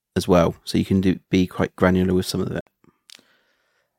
as well, so you can do be quite granular with some of it.